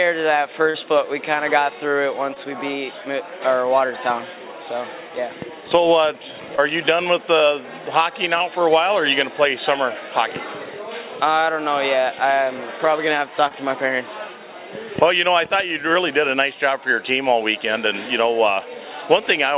of that first, but we kind of got through it once we beat our Watertown. So, yeah. So, uh, are you done with uh, hockey now for a while, or are you going to play summer hockey? I don't know yet. I'm probably going to have to talk to my parents. Well, you know, I thought you really did a nice job for your team all weekend, and you know, uh, one thing I